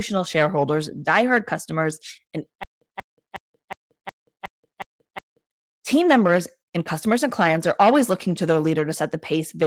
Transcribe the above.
shareholders, diehard customers, and Team members and customers and clients are always looking to their leader to set the pace,